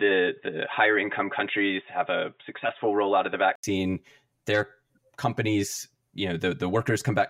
the the higher income countries have a successful rollout of the vaccine? Their companies, you know, the, the workers come back